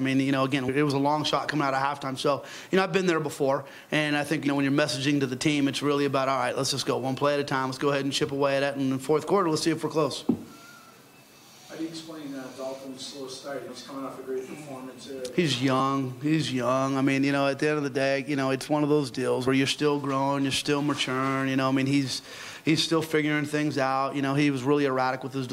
mean you know again we, it was a long shot coming out of halftime. So you know I've been there before, and I think you know when you're messaging to the team, it's really about all right, let's just go one play at a time. Let's go ahead and chip away at it, and in the fourth quarter, let's see if we're close. How do you explain? slow start. You he's coming off a great performance. He's young. He's young. I mean, you know, at the end of the day, you know, it's one of those deals where you're still growing, you're still maturing. You know, I mean, he's, he's still figuring things out. You know, he was really erratic with his